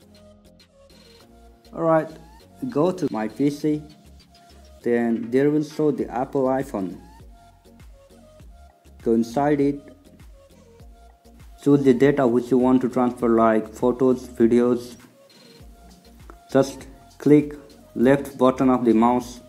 Alright, go to my PC. Then there will show the Apple iPhone. Go inside it choose the data which you want to transfer like photos videos just click left button of the mouse